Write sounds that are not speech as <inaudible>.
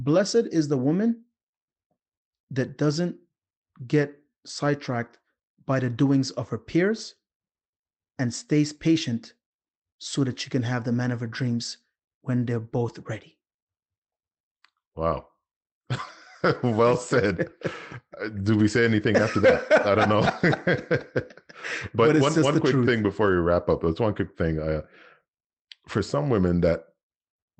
blessed is the woman that doesn't get sidetracked by the doings of her peers and stays patient so that she can have the man of her dreams when they're both ready. Wow. <laughs> well said. Do we say anything after that? I don't know. <laughs> but, but one, one quick truth. thing before we wrap up, That's one quick thing. Uh, for some women, that